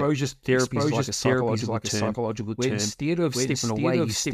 Exposure therapy is like a psychological term where instead of stepping